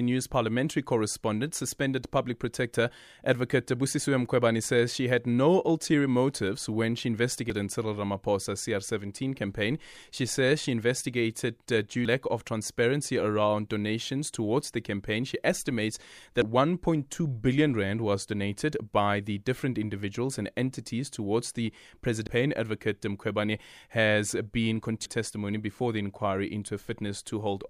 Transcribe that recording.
News parliamentary correspondent. Suspended public protector advocate Busisiwe Mkhwebane says she had no ulterior motives when she investigated President Cyril Ramaphosa's CR17 campaign. She says she investigated uh, due lack of transparency around donations towards the campaign. She estimates that 1.2 billion rand was donated by the different individuals and entities towards the presidential campaign. Advocate Mkhwebane has been continuing testimony before the inquiry into fitness to hold